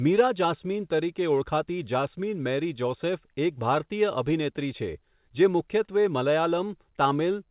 મીરા જાસ્મીન તરીકે ઓળખાતી જાસ્મીન મેરી જોસેફ એક ભારતીય અભિનેત્રી છે, જે મુખ્યત્વે મલયાલમ, તામિલ,